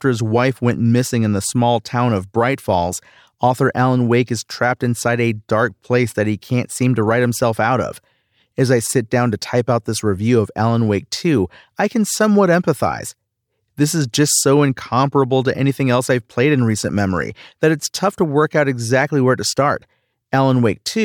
his wife went missing in the small town of Bright Falls, author Alan Wake is trapped inside a dark place that he can't seem to write himself out of. As I sit down to type out this review of Alan Wake 2, I can somewhat empathize. This is just so incomparable to anything else I've played in recent memory that it's tough to work out exactly where to start. Alan Wake 2